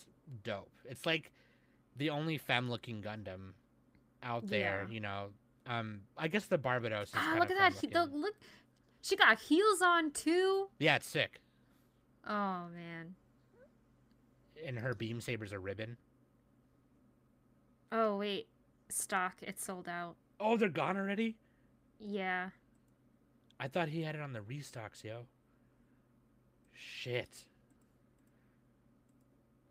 dope. It's like the only fem looking Gundam out there, yeah. you know. Um I guess the Barbatos is ah, look at that. He, the, look she got heels on too. Yeah, it's sick. Oh man. And her beam saber's a ribbon. Oh wait. Stock, it's sold out. Oh, they're gone already? Yeah. I thought he had it on the restocks, yo. Shit.